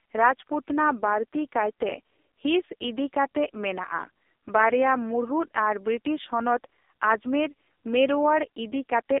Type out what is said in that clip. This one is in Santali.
ᱨᱟᱡᱯᱩᱛᱱᱟ ᱵᱟᱲᱛᱤ ᱠᱟᱭᱛᱮ ᱦᱤᱥ ᱤᱫᱤ ᱠᱟᱛᱮᱜ ᱢᱮᱱᱟᱜ ᱟ, ᱵᱟᱨᱭᱟ ᱢᱩᱬᱩᱫ ᱟᱨ ᱵᱨᱤᱴᱤᱥ ᱦᱚᱱᱚᱛ ᱟᱡᱢᱮᱨᱼ ᱢᱮᱨᱚᱳᱣᱟᱲ ᱤᱫᱤ ᱠᱟᱛᱮᱜ